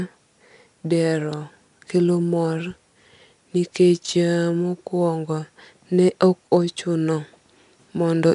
dero kelo mor nikech mokwongo ne ok ochuno mondo